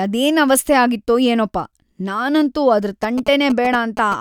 ಅದೇನ್‌ ಅವಸ್ಥೆ ಆಗಿತ್ತೋ ಏನೋಪ, ನಾನಂತೂ ಅದ್ರ್‌ ತಂಟೆನೇ ಬೇಡಾಂತ